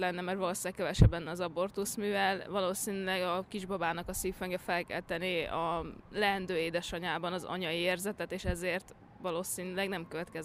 lenne, mert valószínűleg kevesebb lenne az abortusz, mivel valószínűleg a kisbabának a szívfenge felkelteni a leendő édesanyában az anyai érzetet, és ezért valószínűleg nem következne